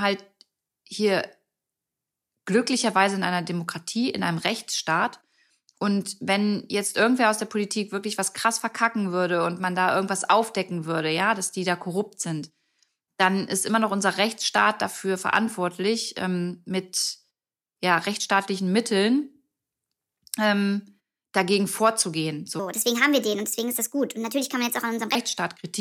halt hier glücklicherweise in einer Demokratie, in einem Rechtsstaat. Und wenn jetzt irgendwer aus der Politik wirklich was krass verkacken würde und man da irgendwas aufdecken würde, ja, dass die da korrupt sind, dann ist immer noch unser Rechtsstaat dafür verantwortlich, ähm, mit ja, rechtsstaatlichen Mitteln ähm, dagegen vorzugehen. So, deswegen haben wir den und deswegen ist das gut. Und natürlich kann man jetzt auch an unserem Rechtsstaat Kritik